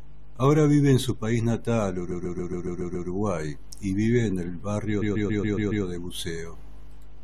Ahora vive en su país natal Uruguay y vive en el barrio de buceo.